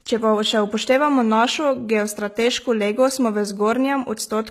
Če pa še upoštevamo našo geostrateško lego, smo v zgornjem odstotku